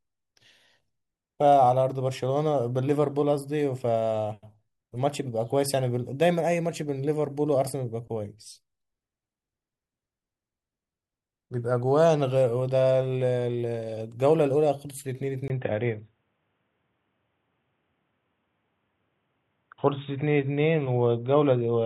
فعلى ارض برشلونه بالليفربول قصدي ف الماتش بيبقى كويس يعني بال- دايما اي ماتش بين ليفربول وارسنال بيبقى كويس بيبقى اجوان غير وده ال- ال- الجوله الاولى خلصت 2 2 تقريبا خلصت 2 2 والجوله دي و...